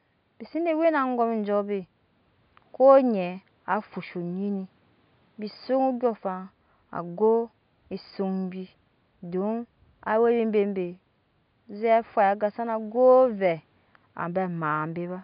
bi se ne we na angome jɔɔ be ko nyɛ a fusha onyi ni bi suŋ andyɔɔŋafan ago esuŋ bi don aawɛ bi bebe zɛ fwaiaga sana go ovɛ abe amaa be ba